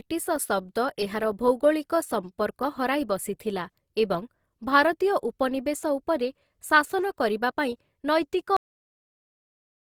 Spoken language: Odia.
ବ୍ରିଟିଶ ଶବ୍ଦ ଏହାର ଭୌଗୋଳିକ ସମ୍ପର୍କ ହରାଇ ବସିଥିଲା ଏବଂ ଭାରତୀୟ ଉପନିବେଶ ଉପରେ ଶାସନ କରିବା ପାଇଁ ନୈତିକ